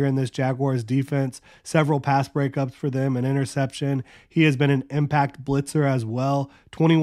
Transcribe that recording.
in this Jaguars defense. Several pass breakups for them, an interception. He has been an impact blitzer as well. 21